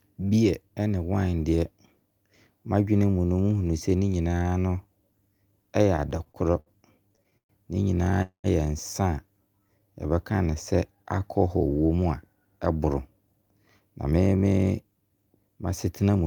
Beer ɛne wine deɛ m’adwene mu no nhunu no sɛ ne nyinaa no ɛyɛ adekoro. Ne nyinaa no yɛ nsan a yɛbɛka no sɛ alcohol wɔ mu a ɛboro. Na me me m’asetena mu